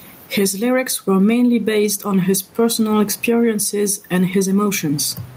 His lyrics were mainly based on his personal experiences and his emotions.